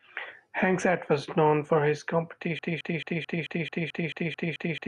Hank's act was known for his competition